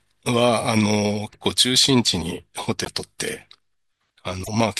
は、あの、結構中心地にホテル取って、あの、まあ